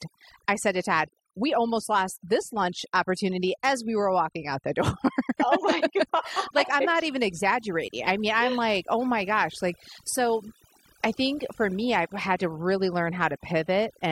I said to Tad, we almost lost this lunch opportunity as we were walking out the door. oh my God. like, I'm not even exaggerating. I mean, I'm like, oh my gosh. Like, so I think for me, I've had to really learn how to pivot